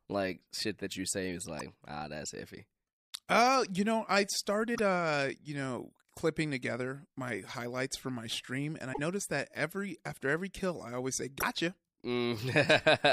like shit that you say is like ah that's iffy? Uh, you know, I started uh, you know, clipping together my highlights from my stream, and I noticed that every after every kill, I always say "gotcha." Mm.